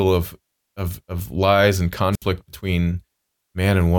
of of of lies and conflict between man and